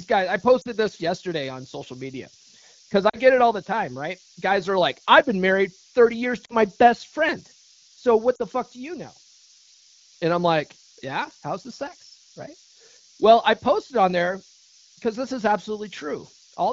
guys. I posted this yesterday on social media because I get it all the time. Right? Guys are like, I've been married 30 years to my best friend. So what the fuck do you know? And I'm like, yeah, how's the sex? Right? Well, I posted on there because this is absolutely true all